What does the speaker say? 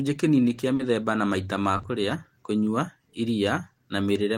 kĩnini kĩa mĩthemba na maita ma kũrĩa , kũnyua iria na mĩrĩĩre